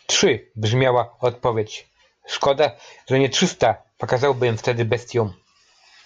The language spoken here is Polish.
Trzy - brzmiała odpowiedź. - Szkoda, że nie trzysta. Pokazałbym wtedy bestiom!